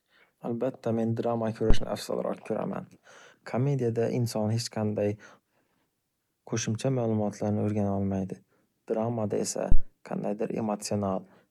Albatta men drama ko’rishni afzalroq ko’raman. Komediyada inson hech qanday qo’shimcha malumotlarni o’rgana olmaydi. Dramada esa qandaydir emotsional,